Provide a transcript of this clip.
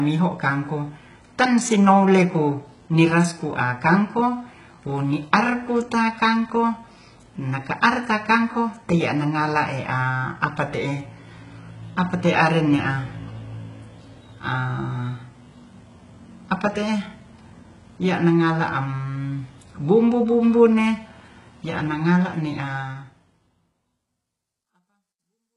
mamiho kangkong tan sinole ko niras ko akang ko oniar ko takangkong naka ata kangkong teya anangala a apate'e apate'e aren ne a apa te'e ya nangala bumbu-bumbun ne ya nangala apa